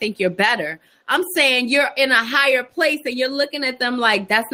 think you're better. I'm saying you're in a higher place and you're looking at them like that's